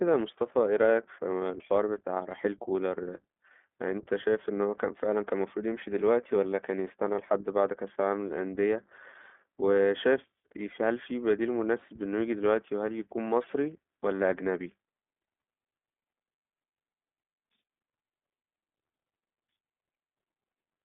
كده يا مصطفى ايه رأيك في الحوار بتاع رحيل كولر ده يعني انت شايف ان هو كان فعلا كان المفروض يمشي دلوقتي ولا كان يستنى لحد بعد كأس العالم للأندية وشايف في- هل في بديل مناسب انه يجي دلوقتي وهل يكون مصري ولا أجنبي